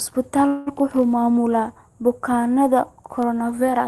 Isbitaalku waxa uu maamulaa bukaannada coronavirus.